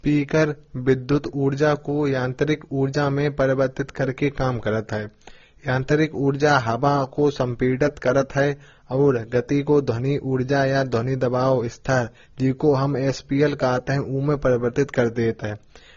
स्पीकर विद्युत ऊर्जा को यांत्रिक ऊर्जा में परिवर्तित करके काम करता है। यांत्रिक ऊर्जा हवा को संपीड़ित करती है। और इस गति को ध्वनि ऊर्जा या ध्वनि दबाव में परिवर्तित कर देते हैं।